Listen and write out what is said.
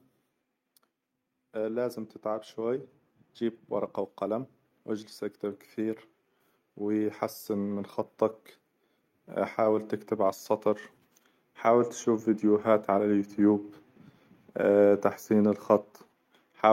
لازم تتعب شوي، تجيب ورقة وقلم واجلس تكتب كثير وي حسن من خطك، حاول تكتب على الصطر، حاول تشوف فيديوهات على اليوتيوب تحسين الخط، حاول